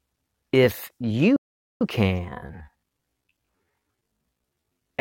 If you can,